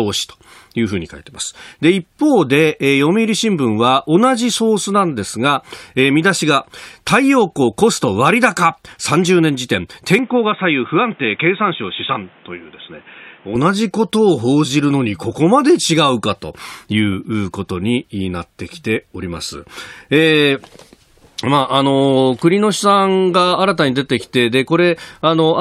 通しと。いうふうに書いてます。で、一方で、えー、読売新聞は同じソースなんですが、えー、見出しが、太陽光コスト割高、30年時点、天候が左右不安定、経産省試算というですね、同じことを報じるのにここまで違うかということになってきております。えーまあ、あの国の試算が新たに出てきて、で、これ、あの、